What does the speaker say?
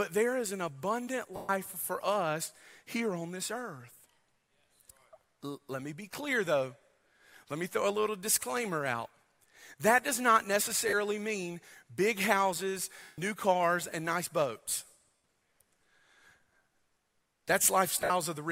but there is an abundant life for us here on this earth let me be clear though. Let me throw a little disclaimer out. That does not necessarily mean big houses, new cars, and nice boats. That's lifestyles of the